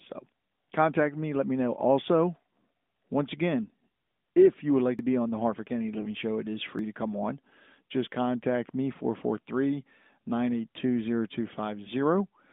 So contact me. Let me know. Also, once again, if you would like to be on the Harford County Living Show, it is free to come on. Just contact me 443 982 0250